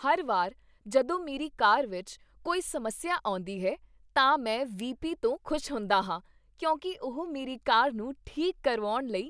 ਹਰ ਵਾਰ ਜਦੋਂ ਮੇਰੀ ਕਾਰ ਵਿੱਚ ਕੋਈ ਸਮੱਸਿਆ ਆਉਂਦੀ ਹੈ, ਤਾਂ ਮੈਂ ਵੀਪੀ ਤੋਂ ਖੁਸ਼ ਹੁੰਦਾ ਹਾਂ ਕਿਉਂਕਿ ਉਹ ਮੇਰੀ ਕਾਰ ਨੂੰ ਠੀਕ ਕਰਵਾਉਣ ਲਈ